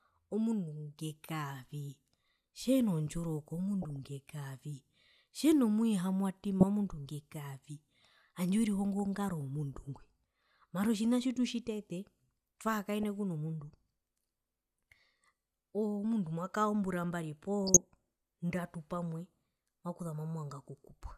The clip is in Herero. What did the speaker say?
omundu ngekaavi tjeno ndjoroka omundu ngekaavii tjeni mwihamwatima omundu ngekaavii handje werihongo ongaro yomundu ngwi mara otjina tjitu tjita ete twahakaene kuno mundu omundu mwakaa zombura mbari poo ndatu pamwe maku mamuvanga okukupwa